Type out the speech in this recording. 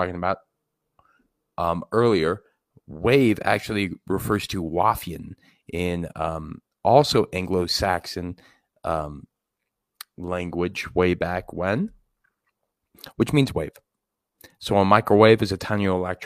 talking about um, earlier, wave actually refers to Wafian in um, also Anglo Saxon um, language way back when, which means wave. So a microwave is a tiny